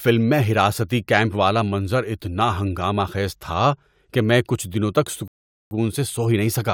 Film میں حراستی camp والا منظر اتنا ہنگامہ خیز تھا کہ میں کچھ دنوں تک سکون سے سو ہی نہیں سکا۔